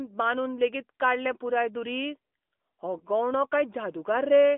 बांदून लेगीत काडलें पुराय दुरीग? हो गवंडो काय जादूगार रे?